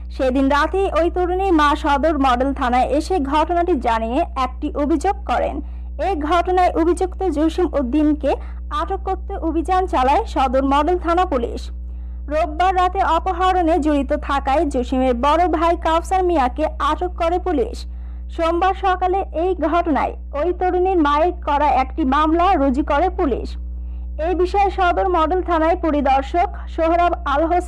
সেদিন রাতেই ওই তরুণী মা সদর মডেল থানায় এসে ঘটনাটি জানিয়ে একটি অভিযোগ করেন এই ঘটনায় অভিযুক্ত জসিম উদ্দিনকে আটক করতে অভিযান চালায় সদর মডেল থানা পুলিশ রোববার রাতে অপহরণে জড়িত থাকায় জসিমের বড় ভাই কাউসার মিয়াকে আটক করে পুলিশ সোমবার সকালে এই ঘটনায় ওই তরুণীর মায়ের করা একটি মামলা রুজু করে পুলিশ এই বিষয়ে সদর মডেল থানায় পরিদর্শক সোহরাব আল